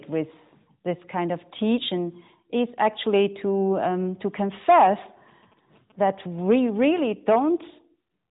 with this kind of teaching is actually to, um, to confess that we really don't